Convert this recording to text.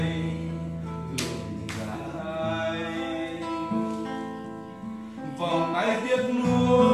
thường dài vòng tay tiếc nuối